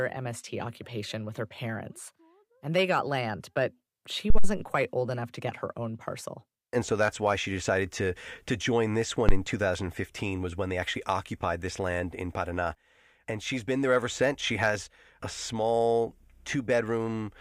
MST occupation with her parents, and they got land, but she wasn't quite old enough to get her own parcel. And so that's why she decided to to join this one in 2015 was when they actually occupied this land in Paraná. And she's been there ever since. She has a small two bedroom